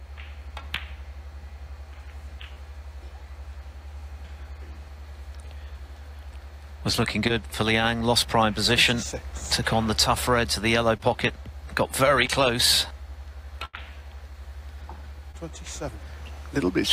was looking good for Liang, lost prime position, took on the tough red to the yellow pocket, got very close. 27. A little bit